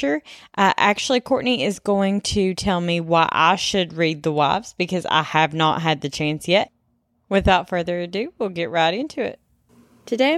Uh, actually, Courtney is going to tell me why I should read The Wives because I have not had the chance yet. Without further ado, we'll get right into it. Today I'm